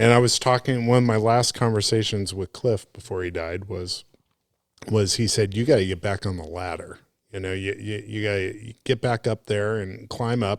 And I was talking, one of my last conversations with Cliff before he died was, was he said, you got to get back on the ladder. You know, you, you, you got to get back up there and climb up